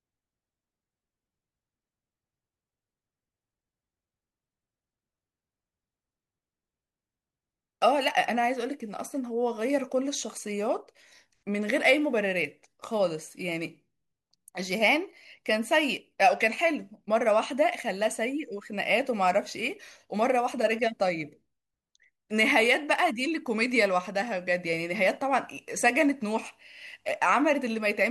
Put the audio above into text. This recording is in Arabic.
اه لا انا عايز اقولك ان اصلا هو غير كل الشخصيات من غير اي مبررات خالص يعني جيهان كان سيء او كان حلو مره واحده خلاه سيء وخناقات وما اعرفش ايه ومره واحده رجع طيب نهايات بقى دي اللي كوميديا لوحدها بجد يعني نهايات طبعا سجنت نوح عملت اللي ما يتعمل